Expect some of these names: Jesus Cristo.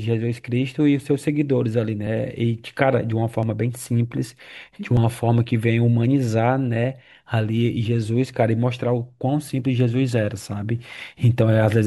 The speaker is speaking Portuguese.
Jesus Cristo e os seus seguidores ali, né? E, de- cara, de uma forma bem simples, de uma forma que vem humanizar, né, ali Jesus, cara, e mostrar o quão simples Jesus era, sabe? Então, é, às vezes